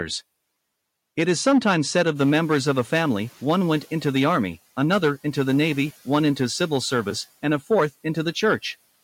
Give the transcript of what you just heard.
It is sometimes said of the members of a family one went into the army, another into the navy, one into civil service, and a fourth into the church.